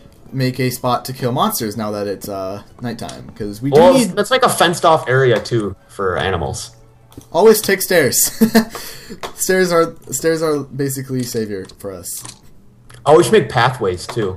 make a spot to kill monsters now that it's uh, nighttime, because we do well, need... thats like a fenced-off area, too, for animals. Always take stairs. stairs are stairs are basically savior for us. Oh, we should make pathways, too.